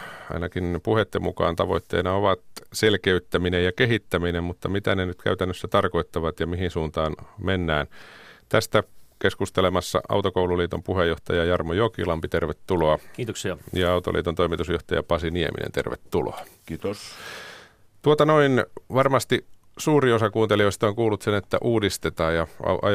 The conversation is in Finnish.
ainakin puhette mukaan, tavoitteena ovat selkeyttäminen ja kehittäminen, mutta mitä ne nyt käytännössä tarkoittavat ja mihin suuntaan mennään. Tästä keskustelemassa Autokoululiiton puheenjohtaja Jarmo Jokilampi, tervetuloa. Kiitoksia. Ja Autoliiton toimitusjohtaja Pasi Nieminen, tervetuloa. Kiitos. Tuota noin, varmasti suuri osa kuuntelijoista on kuullut sen, että uudistetaan ja